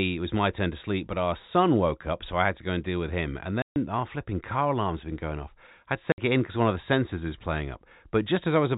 it was my turn to sleep, but our son woke up, so I had to go and deal with him. And then our flipping car alarm's been going off. I had to take it in because one of the sensors is playing up. But just as I was